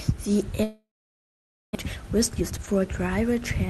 The was used for driver